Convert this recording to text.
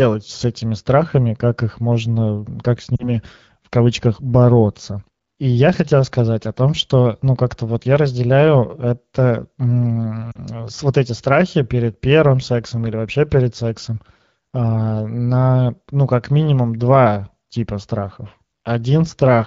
с этими страхами, как их можно, как с ними в кавычках бороться. И я хотел сказать о том, что, ну, как-то вот я разделяю это, вот эти страхи перед первым сексом или вообще перед сексом а, на, ну, как минимум два типа страхов. Один страх,